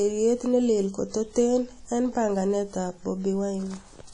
ureryet nelel kototen en panganet ab boby wine